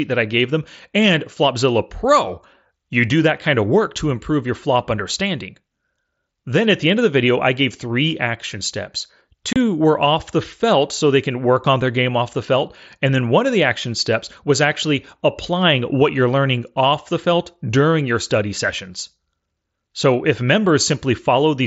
that I gave them and Flopzilla Pro. You do that kind of work to improve your flop understanding. Then at the end of the video, I gave three action steps. Two were off the felt so they can work on their game off the felt. And then one of the action steps was actually applying what you're learning off the felt during your study sessions. So if members simply follow these